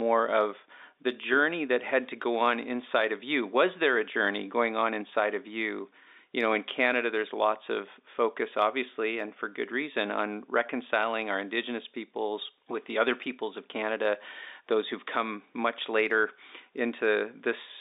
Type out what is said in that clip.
more of the journey that had to go on inside of you. Was there a journey going on inside of you? You know, in Canada, there's lots of focus, obviously, and for good reason, on reconciling our Indigenous peoples with the other peoples of Canada, those who've come much later into this